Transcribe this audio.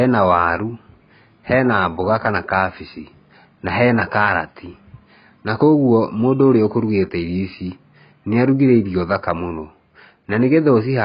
hena waru, hena mboga kana kabici na hena karati na kwoguo mũndũ ũrĩa ũkũrugĩte irio ici, nĩarugire irio thaka mũno. Na nĩgetha